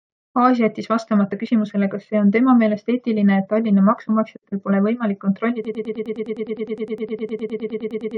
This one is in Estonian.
Aas jättis vastamata küsimusele, kas see on tema meelest eetiline, et Tallinna maksumaksjatel pole võimalik kontrollida, paludes